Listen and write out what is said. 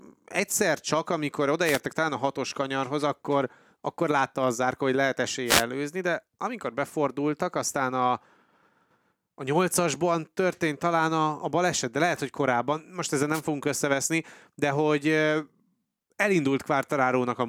egyszer csak, amikor odaértek talán a hatos kanyarhoz, akkor, akkor látta az zárka, hogy lehet esélye előzni, de amikor befordultak, aztán a, a nyolcasban történt talán a, a baleset, de lehet, hogy korábban, most ezzel nem fogunk összeveszni, de hogy elindult Quartararo-nak a